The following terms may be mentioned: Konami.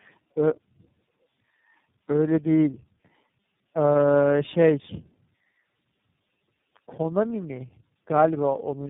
Ö- öyle değil. Ee, şey Konami mi? Galiba onun